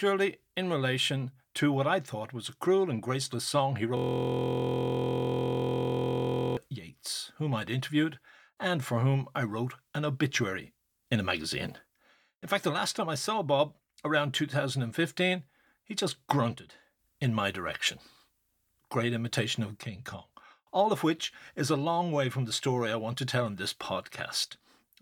particularly in relation to what I thought was a cruel and graceless song he wrote Yates, whom I'd interviewed and for whom I wrote an obituary in a magazine. In fact, the last time I saw Bob, around 2015, he just grunted in my direction. Great imitation of King Kong. All of which is a long way from the story I want to tell in this podcast.